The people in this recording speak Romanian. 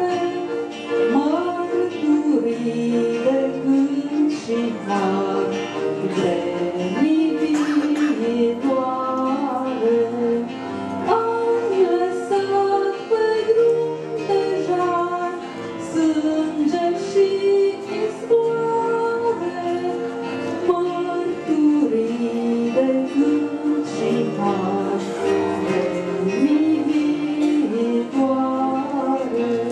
sweet love.